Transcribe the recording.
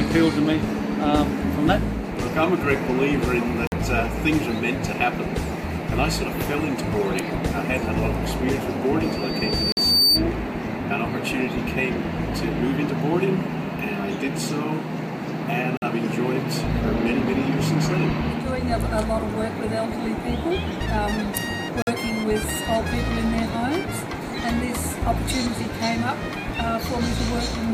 appealed to me um, from that. Look, I'm a great believer in that uh, things are meant to happen. And I sort of fell into boarding. I hadn't had a lot of experience with boarding until I came to this school. An opportunity came to move into boarding, and I did so and I've enjoyed it for many, many years since then. Doing a, a lot of work with elderly people, um, working with old people in their homes, and this opportunity came up uh, for me to work the,